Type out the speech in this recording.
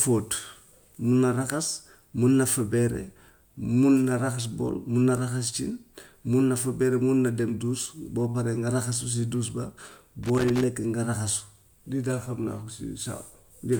fóot, mun na raxas, mun na fobeere, mun na raxas bool, mun na raxas cin, mun na fobeere, mun na dem duus, boo paree nga raxasu si duus ba, booy lekk nga raxasu, loolu daal xam naa ko si saabu,